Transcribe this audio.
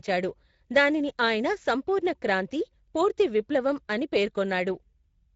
దానిని ఆయన సంపూర్ణ క్రాంతి, పూర్తి విప్లవం అని పేర్కొన్నాడు.